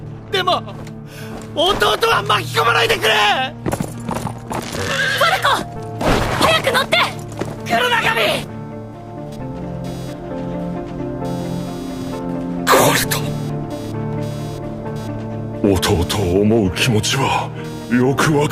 でも弟は巻き込まないでくれバルコ早く乗って黒中身カルト弟を思う気持ちはよくわ